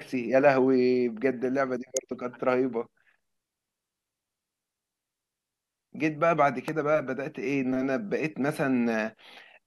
تاكسي يا لهوي بجد اللعبه دي برضه كانت رهيبه جيت بقى بعد كده بقى بدات ايه ان انا بقيت مثلا